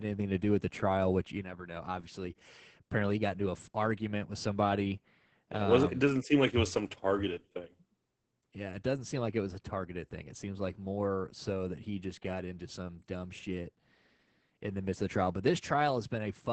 anything to do with the trial, which you never know. Obviously, apparently he got into an f- argument with somebody. Um, it, wasn't, um, it doesn't seem like it was some targeted thing. Yeah, it doesn't seem like it was a targeted thing. It seems like more so that he just got into some dumb shit in the midst of the trial. But this trial has been a